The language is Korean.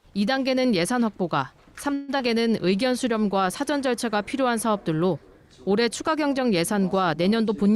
2단계는 예산 확보가, 3단계는 의견 수렴과 사전 절차가 필요한 사업들로 올해 추가 경정 예산과 내년도 본